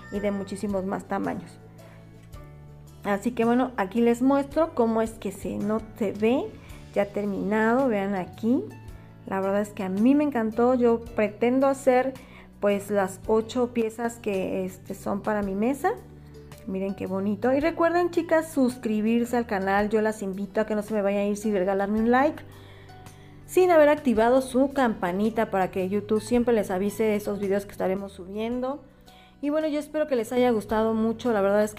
y de muchísimos más tamaños. Así que bueno, aquí les muestro cómo es que se, no se ve ya terminado, vean aquí la verdad es que a mí me encantó, yo pretendo hacer pues las ocho piezas que este, son para mi mesa. Miren qué bonito. Y recuerden chicas suscribirse al canal, yo las invito a que no se me vaya a ir sin regalarme un like. Sin haber activado su campanita para que YouTube siempre les avise de esos videos que estaremos subiendo. Y bueno, yo espero que les haya gustado mucho, la verdad es que